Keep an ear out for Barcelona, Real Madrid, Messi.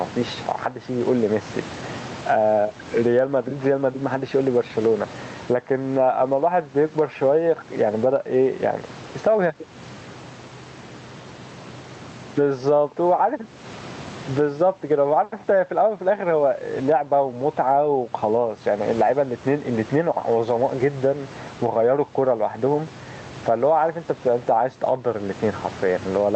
فيش حد يجي يقول لي ميسي آه، ريال مدريد ريال مدريد ما حدش يقول لي برشلونة لكن آه، اما الواحد بيكبر شوية يعني بدأ ايه يعني يستوعب بالظبط وعارف بالظبط كده وعارف انت في الاول وفي الاخر هو لعبة ومتعة وخلاص يعني اللعيبة الاتنين الاتنين عظماء جدا وغيروا الكرة لوحدهم فاللي هو عارف انت بتبقى انت عايز تقدر الاتنين حرفيا اللي هو